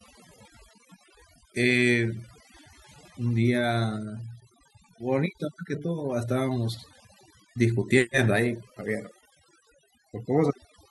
eh, un día bonito, más que todo, estábamos discutiendo ahí, compa, vieron, por cosas.